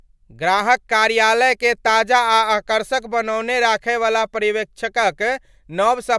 ग्राहक कार्यालयकेँ ताजा आ आकर्षक बनौने राखयवला पर्यवेक्षकक नव